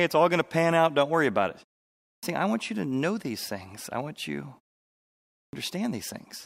it's all going to pan out, don't worry about it? saying, I want you to know these things. I want you understand these things.